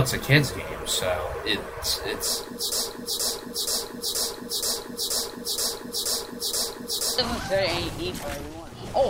It's a kids game, so it's it's it's doesn't say E for everyone. Oh,